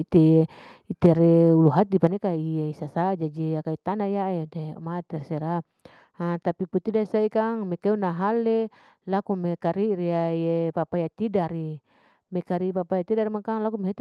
ite'e, itiar ulu hati paneka ii sasa, jadi aka hite tana ya iter ma terserah ha tapi puda se kang mekeu nehale laku meka ri'riya e, papehaya tidar'e, mekari pepaya tidar ma kang laku mehete